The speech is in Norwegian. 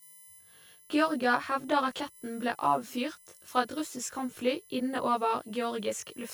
Georgia hevder raketten ble avfyrt fra et russisk kampfly inne over georgisk